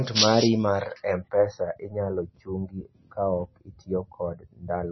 mari mar mpesa inyalo chungi kaok itiyo kodo ndalo